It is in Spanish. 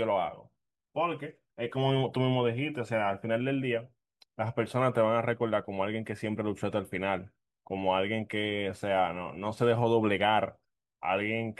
lo hago. Porque es como mismo- tú mismo dijiste, o sea, al final del día, las personas te van a recordar como alguien que siempre luchó hasta el final, como alguien que, o sea, no, no se dejó doblegar, alguien